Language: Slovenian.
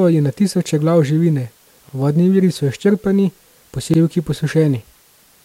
je na tisoče glav živine, vodni viri so izčrpani, posevki posušeni.